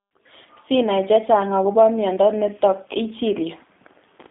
Sinai chechang' akopo miondo nitok ichil yu